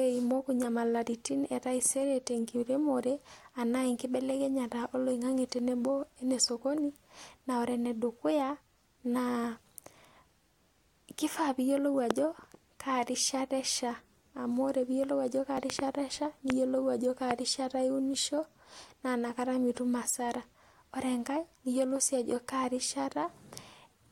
imoku inyamalaritin e taisere tenkiremore naa enkibelekenyata o loing'ang'e tenebo ene sokoni naa ore enedukuya naa kifaa piiyiolou ajo kaa rishata esha amu ore piiyiolou ajo kaa rishata esha niyiolou ajo kaa rishata iunisho naa inakata mitum hasara. Ore enkae niyiolou sii ajo kaa rishata